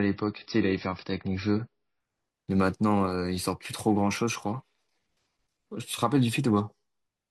l'époque. Tu sais, il avait fait un feat avec Nekfeu. Mais maintenant, euh, il sort plus trop grand-chose, je crois. Tu te rappelles du feat ou pas?